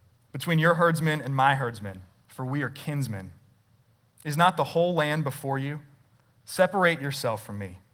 between your herdsmen and my herdsmen, for we are kinsmen. Is not the whole land before you? Separate yourself from me.